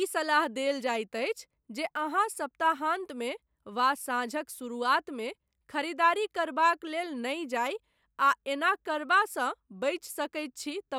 सलाह देल जाइत अछि जे अहाँ सप्ताहान्तमे वा साँझक शुरुआतमे खरीदारी करबाक लेल नहि जाइ आ एना करबासँ बचि सकैत छी तँ